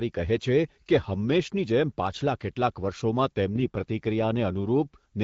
કહે છે કે, હંમેશની જેમ પાછલા કેટલાક વર્ષોમાં તેમની પ્રતિક્રિયાને અનુરૂપ,